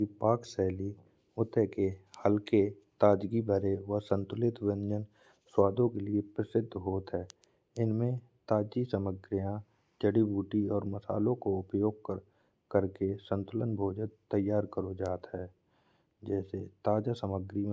पक शैली उते के हल्के ताज़गी भरे व संतुलित व्यंजन स्वादों के लिए प्रसिद्ध होत है। इनमें ताज़ी सामग्री जड़ी-बूटी और मसालों को उपयोग करके संतुलित भोजन तैयार करौ जात है। जैसे ताज़ा सामग्री में